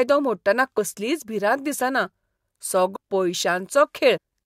कायदो मोडटना कसलीच भिरांत दिसना. सगळो पयशांचो खेळ!